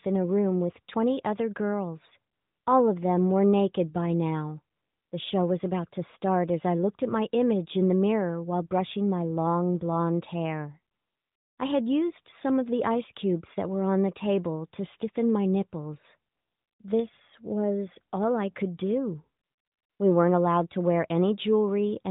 in a room with 20 other girls. All of them were naked by now. The show was about to start as I looked at my image in the mirror while brushing my long blonde hair. I had used some of the ice cubes that were on the table to stiffen my nipples. This was all I could do. We weren't allowed to wear any jewelry